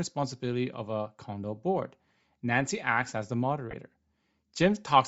responsibility of a condo board. Nancy acts as the moderator. Jim talks